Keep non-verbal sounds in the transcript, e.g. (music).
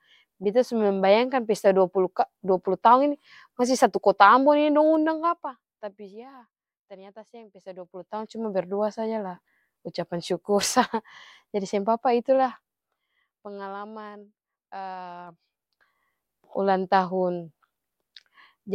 beta su membayangkan pesta dua pulu taong ini pasti satu kota ambon ini dong undang kaapa tapi yah ternyata seng pesta dua pulu taong cuma berdoa saja lah ucapan syukur sah (laughs) jadi seng papa itulah pengalaman (hesitation) ulang tahun.